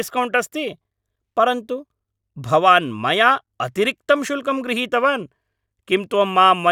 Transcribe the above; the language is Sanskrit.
डिस्कौण्ट् अस्ति, परन्तु भवान् मया अतिरिक्तं शुल्कं गृहीतवान्, किं त्वं मां